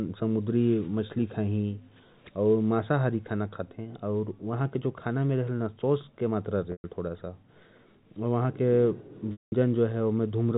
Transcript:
करते हैं, और खाना में सॉस की मात्रा ज्यादा रहती है। इसके अलावा, कुरकुरा टाइप